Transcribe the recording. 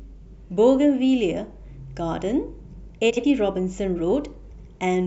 Bougainvillea Garden eighty Robinson Road and